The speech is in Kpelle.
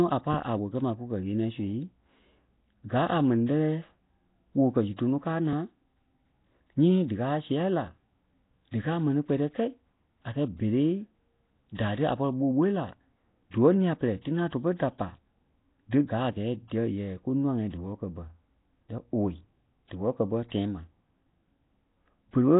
nɔ a pa a wɛli kɛ maa ku kɛ-ɣeniɛ sui, gáa a mɛni lɛ́lɛɛ wòo kɛ̀ zu tɔnɔ káa naa nyii díkaa sia la dikaa mɛni kpɛtɛ kɛ̂i a gɛɛ berei daa dí a pɔri ɓûu ɓó la díwɔ̂ nîa-pɛlɛɛ tina tua-pere da pa dí káa a gɛɛ díyɛɛ yeah kunûa-ŋai díwɔlɔ kɛ́ bɛ díyɛɛ owei díwɔlɔ kɛ́ bɛ tiayaŋ ma. Bere bé